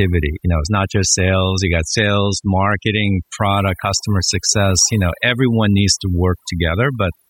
activity. You know, it's not just sales. You got sales, marketing, product, customer success. You know, everyone needs to work together, but